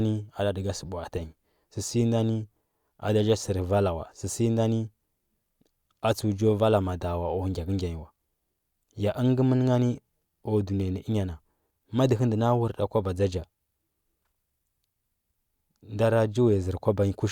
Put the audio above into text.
a ɗa di ga sɚ bwatanyi sɚ sɚ nyi nda ni ada ja sɚr vala wa sɚsɚ nyi ndani atsuɚ jo vala mada wa o gyakɚ gya nyi wla ya inge mɚn ngani o dunɚya nɚ dyayana ma dɚhɚ ndɚ na wur nda kwa dȝa ja ndara ji uya zɚr kwaba nyi